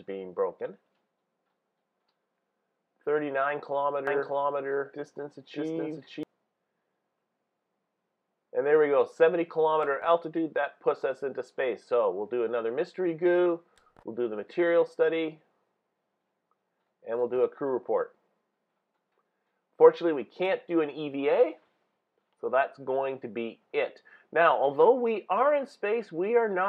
being broken. 39 kilometer distance achieved. And there we go, 70 kilometer altitude, that puts us into space. So we'll do another mystery goo, we'll do the material study, and we'll do a crew report. Fortunately, we can't do an EVA, so that's going to be it. Now, although we are in space, we are not